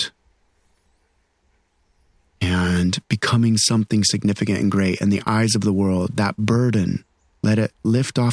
and becoming something significant and great in the eyes of the world. That burden, let it lift off